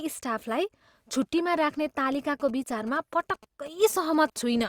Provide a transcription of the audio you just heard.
स्टाफलाई छुट्टीमा राख्ने तालिकाको विचारमा पटक्कै सहमत छुइनँ।